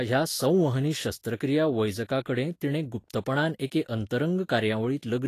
ह्या संवहनी शस्त्रक्रिया वैजकाकडेन तिणें गुप्तपणान एके अंतरंग कार्यावळींत लग्न